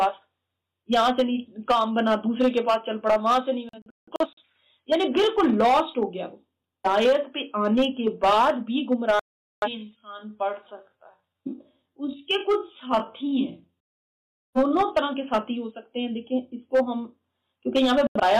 पास यहाँ से नहीं काम बना दूसरे के पास चल पड़ा वहां से नहीं तो उसको यानी बिल्कुल लॉस्ट हो गया वो आयत पे आने के बाद भी गुमराही इंसान पढ़ सकता है उसके कुछ साथी हैं दोनों तरह के साथी हो सकते हैं देखें इसको हम क्योंकि यहाँ पे बताया